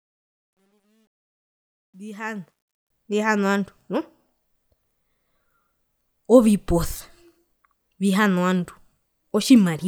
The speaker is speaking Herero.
ovina mbio vii vihana ovandu oviposa vihana ovandu otjimariva